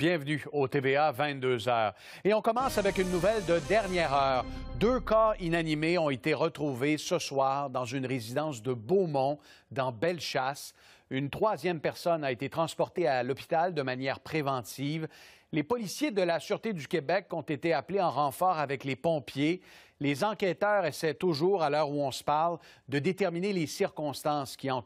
bienvenue au TVA 22h. Et on commence avec une nouvelle de dernière heure. Deux corps inanimés ont été retrouvés ce soir dans une résidence de Beaumont, dans Bellechasse. Une troisième personne a été transportée à l'hôpital de manière préventive. Les policiers de la Sûreté du Québec ont été appelés en renfort avec les pompiers. Les enquêteurs essaient toujours, à l'heure où on se parle, de déterminer les circonstances qui